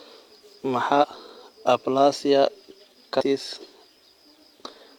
Maxaa aplasia cutis